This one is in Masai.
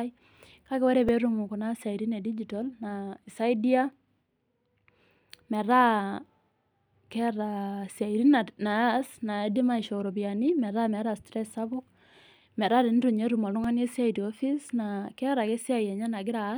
kake ore ake pee etum kuna siaitin e digitol naa eisaidia mataa keata isiatin naas metaa meidim aishoo iropiani metaa meata stress sapuk, metaa teneitu ninye etum oltung'ani esiai te ofis naa keata ake esiai enye nagira